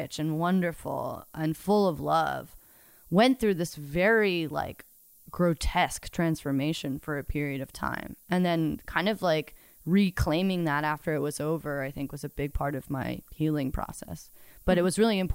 and wonderful and full of love went through this very like grotesque transformation for a period of time and then kind of like reclaiming that after it was over, I think was a big part of my healing process. But it mm-hmm. was really